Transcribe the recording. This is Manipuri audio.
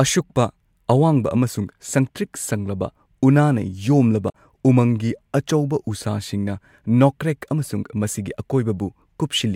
ꯑꯁꯨꯛꯄ, ꯑꯋꯥꯡꯕ ꯑꯃꯁꯨꯡ ꯁꯪꯇ꯭ꯔꯤꯛ ꯁꯪꯂꯕ ꯎꯅꯥꯅ ꯌꯣꯝꯂꯕ ꯎꯃꯪꯒꯤ ꯑꯆꯧꯕ ꯎꯁꯥꯁꯤꯡꯅ ꯅꯣꯀ꯭ꯔꯦꯛ ꯑꯃꯁꯨꯡ ꯃꯁꯤꯒꯤ ꯑꯀꯣꯏꯕꯕꯨ ꯀꯨꯞꯁꯤꯜꯂꯤ꯫